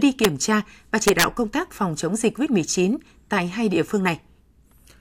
đi kiểm tra và chỉ đạo công tác phòng chống dịch COVID-19 tại hai địa phương này.